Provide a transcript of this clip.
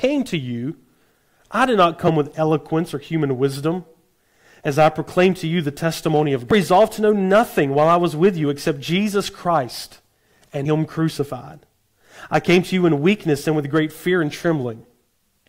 came to you, I did not come with eloquence or human wisdom, as I proclaimed to you the testimony of resolved to know nothing while I was with you except Jesus Christ and Him crucified. I came to you in weakness and with great fear and trembling.